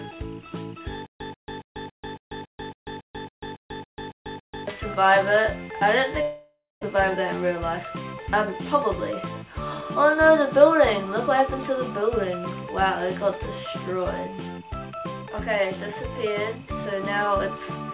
a survivor. I don't think survive that in real life. Um, probably. Oh no, the building! Look what happened to the building. Wow, it got destroyed. Okay, it disappeared. So now it's...